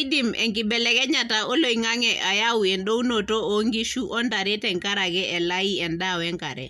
keidim enkibelekenyata oloingange ayau endounoto o nkishu ontare tenkaraki elai endaa wenkare.